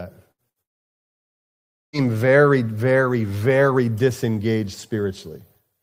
seem very, very, very disengaged spiritually.